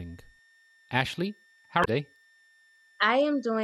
Ashley, how today? I am doing